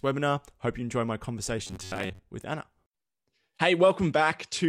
webinar. Hope you enjoy my conversation today with Anna. Hey, welcome back to